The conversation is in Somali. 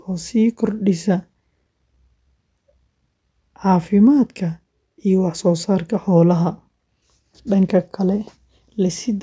sii kordhisa caafimaadka iyo wax-soosaarka xoolaha.